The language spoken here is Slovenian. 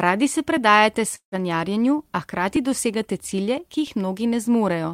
Radi se predajate sanjarjenju, a hkrati dosegate cilje, ki jih mnogi ne zmorejo.